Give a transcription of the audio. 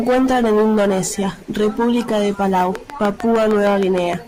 encuentran en Indonesia, República de Palau, Papúa Nueva Guinea.